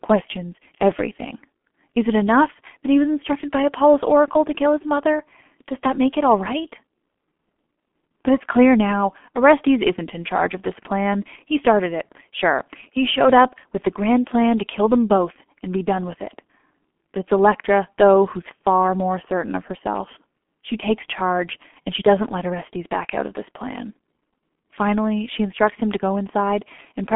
questions everything. Is it enough that he was instructed by Apollo's oracle to kill his mother? Does that make it all right? But it's clear now Orestes isn't in charge of this plan. He started it, sure. He showed up with the grand plan to kill them both and be done with it. But it's Electra, though, who's far more certain of herself. She takes charge, and she doesn't let Orestes back out of this plan. Finally, she instructs him to go inside and